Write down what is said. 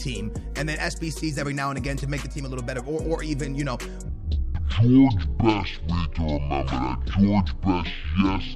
team and then SBCs every now and again to make the team a little better, or, or even, you know, George Best, we need to remember that. George Best, yes,